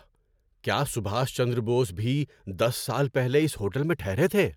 کیا سبھاش چندر بوس بھی دس سال پہلے اس ہوٹل میں ٹھہرے تھے؟